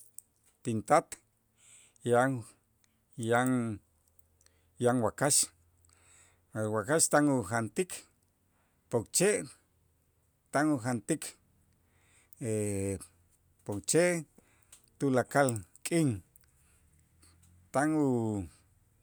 tintat yan- yan- yan wakax wakax tan ujantik pokche', tan ujantik pokche' tulakal k'in, tan u-